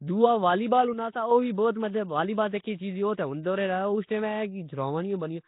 دؤا والی بال ہونا سا والی کہ چیز ای ہن دکن آ اس ٹئم اےدا کہ جراوااس